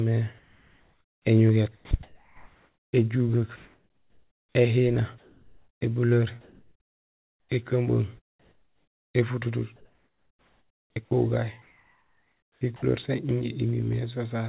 éñugét, éjugeek, éhina, ébuleer, ékumbung, éfututuut, ékugay; sikuleer san injé imimé so sasé.